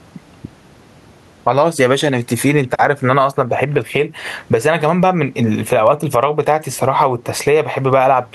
خلاص يا باشا متفقين انت عارف ان انا اصلا بحب الخيل بس انا كمان بقى من ال- في اوقات الفراغ بتاعتي الصراحه والتسليه بحب بقى العب بلاي